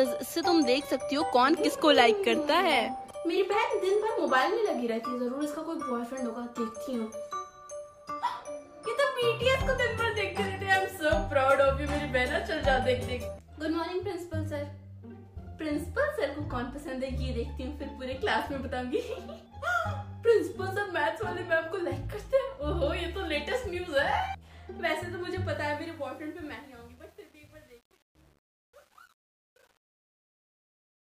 से तुम देख सकती हो कौन किसको लाइक करता है मेरी बहन दिन भर मोबाइल में लगी रहती है जरूर इसका कोई बॉयफ्रेंड होगा देखती हूँ ये तो बीटीएस को दिन भर देखते रहते हैं I am so proud of you मेरी बहन चल जा देख देख good morning principal sir principal sir को कौन पसंद है ये देखती हूँ फिर पूरे क्लास में बताऊंगी प्रिंसिपल सर मैथ्स वाले मैम को लाइक करते हैं ओहो ये तो लेटेस्ट न्यूज है वैसे तो मुझे पता है मेरे बॉयफ्रेंड पे मैं ही आऊंगी बट फिर भी एक बार देख लेती हूँ राखी